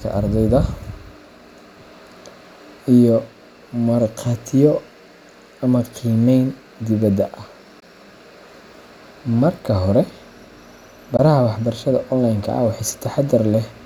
ardayda, iyo marqaatiyo ama qiimeyn dibadda ah. Marka hore, baraha waxbarashada online-ka ah waxay si taxaddar leh